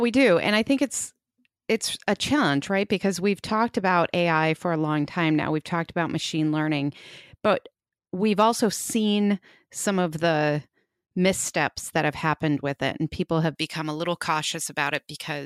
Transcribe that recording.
we do. And I think it's it's a challenge, right? Because we've talked about AI for a long time now. We've talked about machine learning, but we've also seen some of the missteps that have happened with it and people have become a little cautious about it because